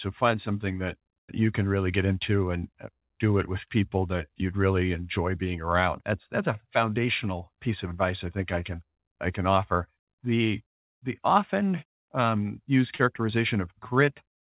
So find something that you can really get into and uh, do it with people that you'd really enjoy being around. That's that's a foundational piece of advice I think I can I can offer. The the often um, used characterization of grit,